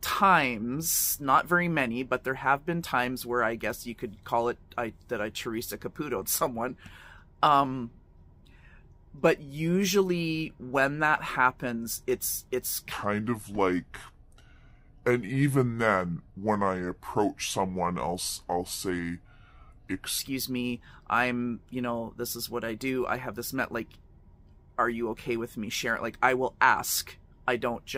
times, not very many, but there have been times where I guess you could call it I, that I Theresa Caputo'd someone. Um, but usually when that happens, it's it's kind of like, and even then, when I approach someone else, I'll say, "Excuse me, I'm you know this is what I do. I have this met like, are you okay with me sharing?" Like I will ask. I don't